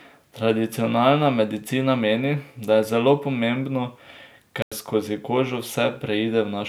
Tradicionalna medicina meni, da je zelo pomembno, ker skozi kožo vse preide v